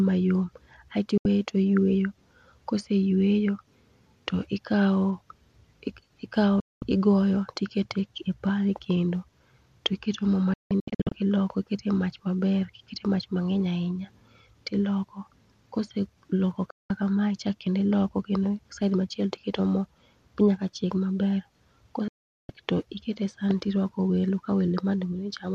mayom, aeto iweye oyweyo, koseyweyo to ikao ikao igoyo tikete ek e pan e kendo, tiketo mo matin to iloko iloko tikete mach maber ok ikete mach mang'eny ahinya, tiloko koseloko kamae kendo iloko kendo side machielo to iketo mo ma nyaka chieg maber. Kosechiek to ikete e san to irwako welo ka welo emane onego bed ni chamo